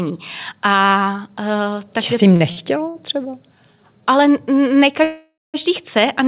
A, uh, takže... Že jim nechtělo třeba? Ale ne každý chce a